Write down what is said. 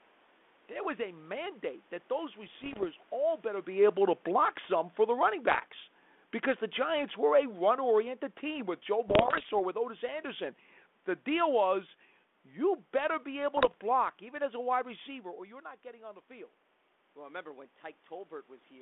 there was a mandate that those receivers all better be able to block some for the running backs because the Giants were a run oriented team with Joe Morris or with Ottis Anderson. The deal was you better be able to block, even as a wide receiver, or you're not getting on the field. Well, I remember when Tyke Tolbert was